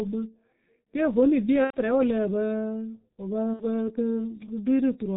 kpǝ. Ke vonu kpii tɨrɛ wǝ lǝh pǝ wǝ ppǝ pǝ kɨ wǝ kpii rǝ